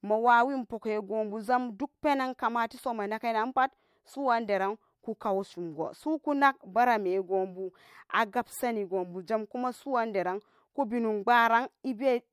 kale suran suran diran kokauchin go baram gumbu agabsani gunbujam kuma suran deran kubenum mbaran kunne